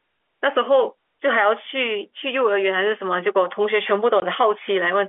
那时候就还要去去幼儿园还是什么，结果同学全部都很好奇来问：